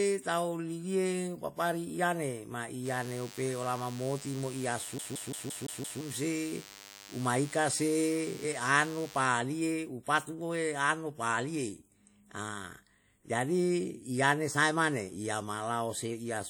tau liye. papari iyane, mau iyane upe olama moto mo iyasem se, umaika se, oano paliye, upatu boe an no paliye. jadi, yane sae mane, yamalao seiya